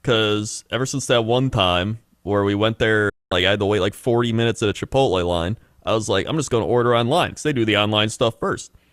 because ever since that one time where we went there like I had to wait like 40 minutes at a Chipotle line, I was like, I'm just going to order online because they do the online stuff first.